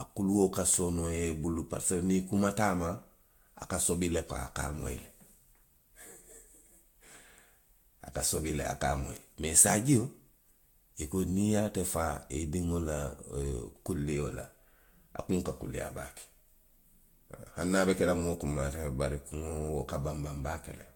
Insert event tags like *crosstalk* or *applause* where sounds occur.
a kuluo ka sooneyaa i bulu le parisiko niŋ kumata a ma, a ka sobi le kuwa, a ka a moyi. *noise* a ka sobi le, a ka moyi. mee saajio. i ko niŋ i ye a te faa i diŋo la e, kullio la, a kuŋo ka kuliyaa baake, hani a ye a tara a be ke la moo kunmaayaariŋ baa ti, bari a kuŋo, wo ka banbaŋ baake le,